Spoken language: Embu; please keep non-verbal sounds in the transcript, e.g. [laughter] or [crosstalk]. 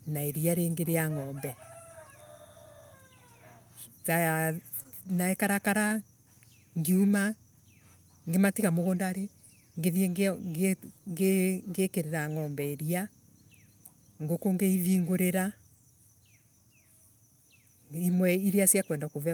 na ria ringi ria ngome. [noise] nekarakara. ngimatiga mugundari ngithie ngi [hesitation] Ngikirira ngombe ria nguku ngiivingurira rimwe iria cia kwenda kuverwa